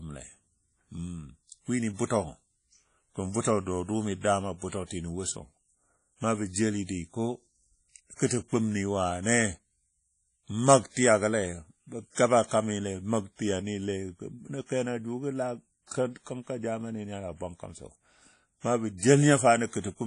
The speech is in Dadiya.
bəmle wini butɔ gən butɔ lɔ dʊʊmi dama butɔnɨtɨ wo sɔ na bə jeli dii ko kətɔ kumni wane məg tiyagole bɔ gaba kamile məg tiyanile bəngɔ kena jʊgɔ kənkɔ jamani ni la bwankam sɔ na bɔ jel nyo fa nən katɔ kum